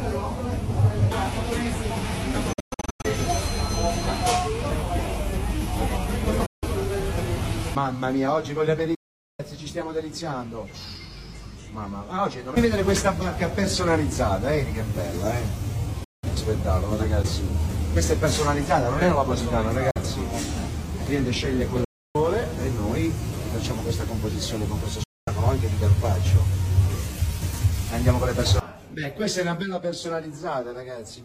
Thank Mamma mia, oggi con gli aperitivi ragazzi ci stiamo deliziando. Mamma, ah, oggi dobbiamo vedere questa barca personalizzata, vedi eh? che bella, eh? Spettacolo ragazzi. Questa è personalizzata, non è una positana ragazzi. Il cliente sceglie quello vuole e noi facciamo questa composizione con questo spettacolo anche di Carpaccio. Andiamo con le persone. Beh, questa è una bella personalizzata ragazzi,